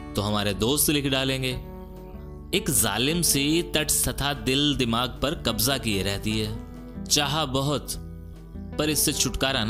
तो हमारे दोस्त लिख डालेंगे एक जालिम सी तटस्था दिल दिमाग पर कब्जा किए रहती है चाह बहुत पर इससे छुटकारा